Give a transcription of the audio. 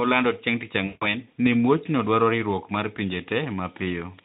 Kolando chieng` Tich Ang`wen ni muochno dwaro riwruok mar pinje te mapiyo